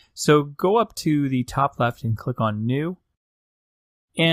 So go up to the top left and click on new. And